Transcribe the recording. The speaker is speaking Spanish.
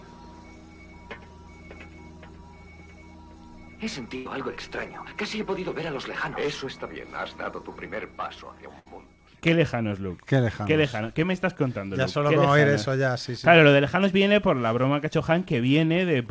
He sentido algo extraño. Casi he podido ver a los lejanos. Eso está bien. Has dado tu primer paso hacia un mundo. Qué lejanos, Luke. Qué lejanos. Qué lejano. ¿Qué me estás contando, Ya solo solo a oír eso ya, sí, Claro, lo de lejanos viene por la broma que ha hecho Han, que viene de...